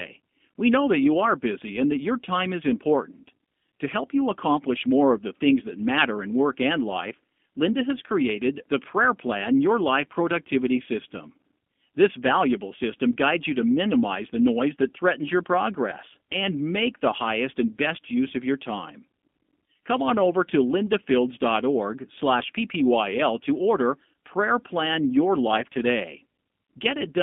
We know that you are busy and that your time is important. To help you accomplish more of the things that matter in work and life, Linda has created the Prayer Plan Your Life Productivity System. This valuable system guides you to minimize the noise that threatens your progress and make the highest and best use of your time. Come on over to lindafields.org/ppyl to order Prayer Plan Your Life today. Get it done